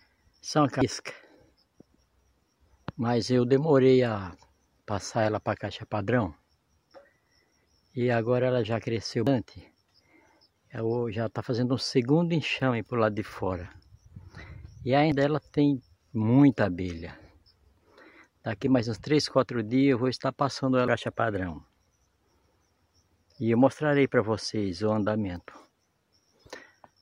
São isca, Mas eu demorei a passar ela para caixa padrão E agora ela já cresceu bastante eu Já está fazendo um segundo enxame por lado de fora E a dela tem muita abelha Daqui mais uns 3, 4 dias eu vou estar passando ela caixa padrão e eu mostrarei para vocês o andamento.